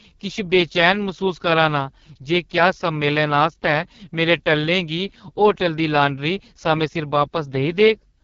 किश बेचैन मसूस करा ना आं जे क्या सम्मेलन आस्तै मेरे टल्लें गी होटलै दी लांडरी समें सिर बापस देई देग।